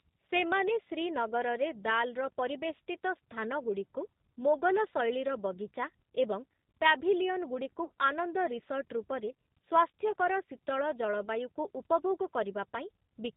ସେମାନେ ଶ୍ରୀନଗରରେ ଦାଲ୍‌ର ପରିବେଷ୍ଟିତ ସ୍ଥାନଗୁଡ଼ିକୁ ମୋଗଲ-ଶୈଳୀର ବଗିଚା ଏବଂ ପ୍ୟାଭିଲିୟନଗୁଡ଼ିକୁ ଆନନ୍ଦ ରିସର୍ଟ ରୂପରେ ସ୍ୱାସ୍ଥ୍ୟକର ଶୀତଳ ଜଳବାୟୁକୁ ଉପଭୋଗ କରିବା ପାଇଁ